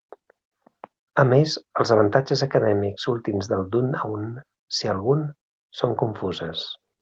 A més, els avantatges acadèmics últims del d'un a un, si algun, són confuses.